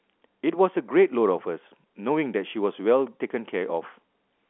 it was a great load off us knowing that she was well taken care of